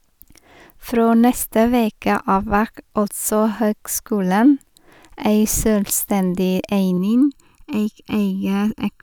Frå neste veke av vert altså høgskulen ei sjølvstendig eining, eit eige